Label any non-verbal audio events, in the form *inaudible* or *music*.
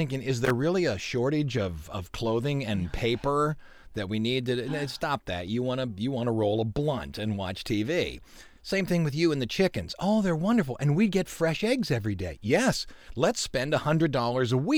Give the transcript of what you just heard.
thinking, Is there really a shortage of, of clothing and paper? That we need to *sighs* eh, stop that. You wanna you wanna roll a blunt and watch TV. Same thing with you and the chickens. Oh, they're wonderful. And we get fresh eggs every day. Yes, let's spend $100 a week.